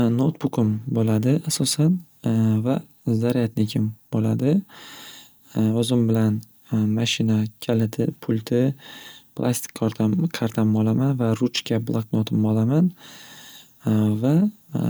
noutbukim bo'ladi asosan va zaryadnikim bo'ladi o'zim bilan mashina kaliti pulti plastik kortam-kartamni olaman va ruchka blaknotimni olaman va